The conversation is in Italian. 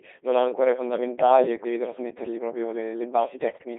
non ha ancora i fondamentali e quindi devi trasmettergli proprio le, le basi tecniche.